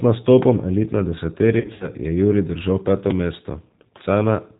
nastopom elitne deseterice je Jurij držal peto mesto, Cene